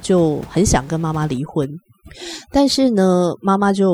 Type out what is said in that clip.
就很想跟妈妈离婚。但是呢，妈妈就